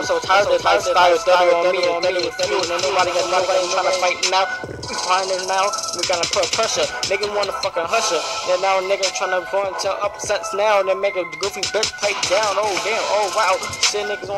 I'm so tired of this lifestyle. Thirty on me, thirty with you. And nobody got nobody ain't trying to fight now. We find it now. We gotta put pressure. Nigga wanna fucking husher. Then now nigga trying to run to upsets now. Then make a goofy bitch pipe down. Oh damn. Oh wow. Shit niggas on